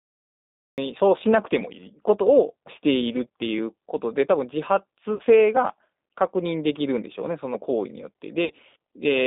にそうしなくてもいいことをしているっていうことで、多分自発性が確認できるんでしょうね、その行為によって。で、え